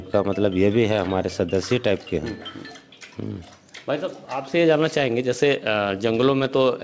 का मतलब ये भी है हमारे सदस्य टाइप के हैं हम्म। भाई साहब आपसे ये जानना चाहेंगे जैसे जंगलों में तो